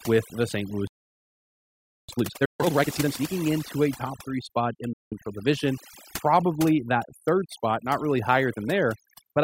with the St. Louis Blues. There's where I could see them sneaking into a top three spot in Central Division, probably that third spot, not really higher than there. But